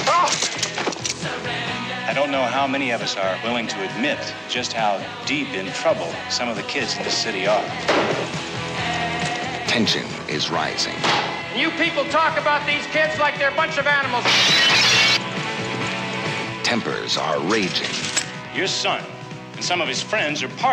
Oh! I don't know how many of us are willing to admit just how deep in trouble some of the kids in this city are. Tension is rising. You people talk about these kids like they're a bunch of animals. Tempers are raging. Your son and some of his friends are part